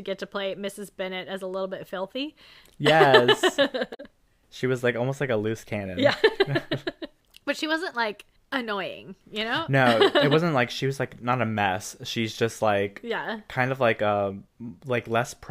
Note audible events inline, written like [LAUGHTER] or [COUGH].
get to play Mrs. Bennett as a little bit filthy. Yes. [LAUGHS] she was like almost like a loose cannon. Yeah. but she wasn't like annoying, you know? no, it [LAUGHS] wasn't like she was like not a mess. She's just like yeah, kind of like um like less